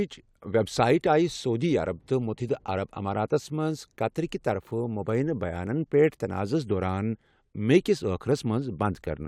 web site آیہ سعودی عرب تہٕ متحدہ عرب اماراتس منٛز قطرٕ كہِ طرفہٕ مبیِنہٕ بیانن پٮ۪ٹھ تناعضس دوران مے کِس ٲخرس منز بنٛد کٔرنہٕ